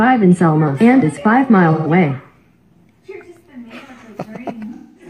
in Selma and is five miles away.